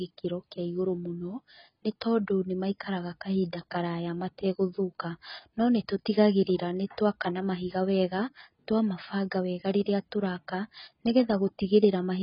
gĩkĩro kĩa igũrũ mũno, nĩtondũ nĩ maikaraga kahinda karaya mategũthũka, nonĩtũtigagĩrĩra nĩtũaka na mahiga wega, twamabanga wega rĩrĩa tũraka, nĩgetha gũtigĩrĩra mahiga